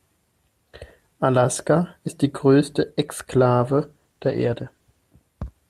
Alaska ist die größte Exklave der Erde.